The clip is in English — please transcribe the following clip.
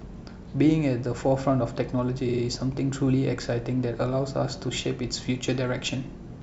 being at the forefront of technology is something truly exciting that allows us to shape its future direction